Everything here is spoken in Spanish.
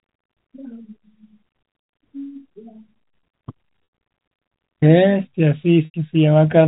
Este, sí, sí, sí, yo me acuerdo